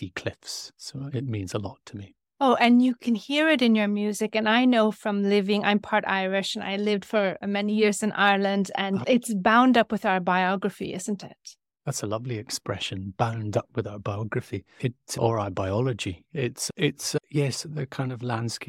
cliffs. So it means a lot to me. Oh, and you can hear it in your music. And I know from living, I'm part Irish and I lived for many years in Ireland, and ah. it's bound up with our biography, isn't it? That's a lovely expression, bound up with our biography It or our biology. It's, it's, uh, yes, the kind of landscape